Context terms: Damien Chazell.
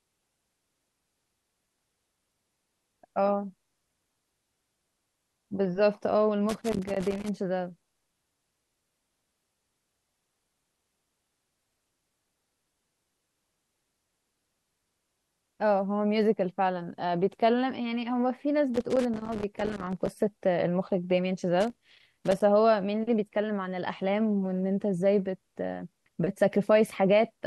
اه بالظبط اه والمخرج ديمين اه هو ميوزيكال فعلا آه بيتكلم يعني هو في ناس بتقول ان هو بيتكلم عن قصة آه، المخرج داميان شازيل بس هو مين اللي بيتكلم عن الأحلام وان انت ازاي بت آه، بتساكرفايس حاجات